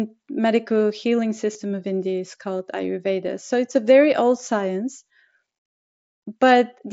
medical healing system of India is called Ayurveda. So it's a very old science. But the